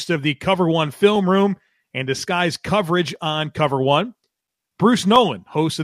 of the Cover One Film Room and Disguise coverage on Cover One, Bruce Nolan, host of